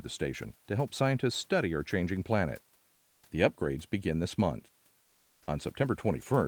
the station to help scientists study our changing planet. The upgrades begin this month. On September 21st,